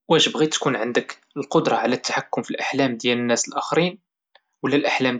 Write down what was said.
واش بغيت تكون عندك القدرة على التحكم في الاحلام ديال الناس لخرين ولى الاحلام